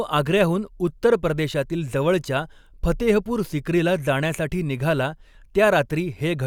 आग्र्याहून उत्तर प्रदेशातील जवळच्या फतेहपूर सिक्रीला जाण्यासाठी निघाला, त्या रात्री ही